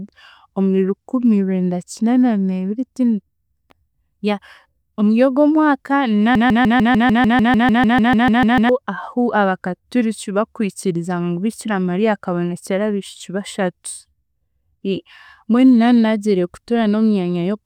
omuri rukumi rwenda kinaana neebiri tindi yeah omuryogwo omwaka ahu Abakaturiki bakwikiriza ngu Biikira Maria akabonekyera abiishiki bashatu mbwenu naanaagiire kutoorana omu myanya